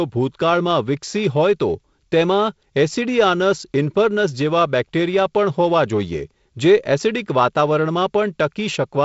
ભૂતકાળમાં વિકસી હોય તો, તેમાં એસીડીઆનસ ઇન્ફર્નસ જેવાં બેકટેરીયા પણ હોવા જોઈએ, જે એસીડીક વાતાવરણમાં પણ ટકી શકવા